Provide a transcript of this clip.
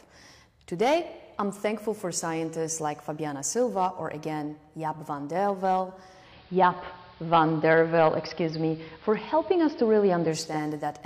Today, I'm thankful for scientists like Fabiana Silva or again, Jaap van der Waal, Jaap van der Waal, excuse me, for helping us to really understand that